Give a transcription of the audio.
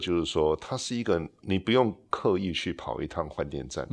就是说，他是一个你不用刻意去跑一趟换电站